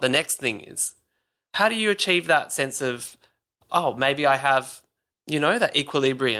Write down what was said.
the next thing is. How do you achieve that sense of, oh, maybe I have, you know, that equilibrium,